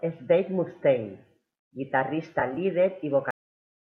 es Dave Mustaine, guitarrista líder y vocalista